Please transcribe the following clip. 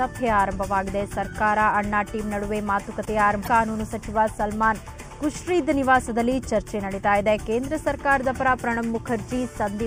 ಸಭೆ ಆರಂಭವಾಗಿದೆ ಸರ್ಕಾರ ಅಣ್ಣಾ ಟೀಂ ನಡುವೆ ಮಾತುಕತೆ ಕಾನೂನು ಸಚಿವ ಸಲ್ಮಾನ್ ಖುಷ್ರೀದ್ ನಿವಾಸದಲ್ಲಿ ಚರ್ಚೆ ನಡೀತಾ ಇದೆ ಕೇಂದ್ರ ಸರ್ಕಾರದ ಪರ ಪ್ರಣಬ್ ಮುಖರ್ಜಿ ಸಂದೀಪ್